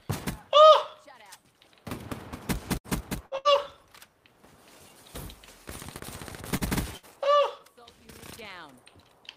Oh! Oh! Oh! Down.